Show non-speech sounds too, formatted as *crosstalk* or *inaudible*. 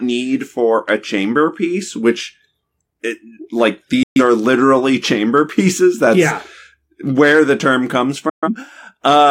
need for a chamber piece which it, like these are literally chamber *laughs* pieces that's yeah. where the term comes from